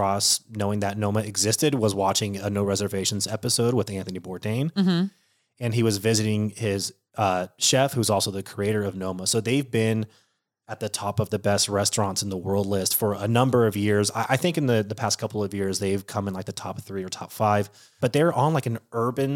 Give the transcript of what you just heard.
across knowing that Noma existed was watching a No Reservations episode with Anthony Bourdain, mm-hmm. and he was visiting his uh, chef, who's also the creator of Noma. So they've been at the top of the best restaurants in the world list for a number of years. I, I, think in the, the past couple of years, they've come in like the top three or top five, but they're on like an urban